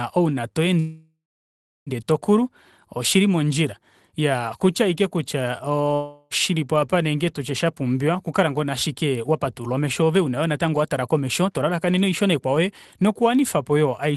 ouna tweende tokulu oshili mondjla. Iyaa okutya aike kutya oo shilipo apa nenge tutye shapumbiwa okukala ngoo nee ashike wapatulula omesho ve una yoo natango watala komesho tolalakanene oishonekwa yoye nokuwanifapo yoo natango